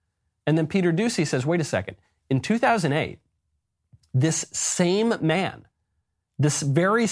And then Peter Doocy says, "Wait a second. In 2008, this same man this very